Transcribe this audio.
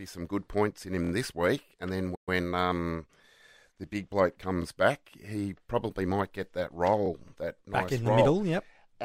be some good points in him this week, and then when um, the big bloke comes back, he probably might get that role, that back nice in the role. middle. Yep.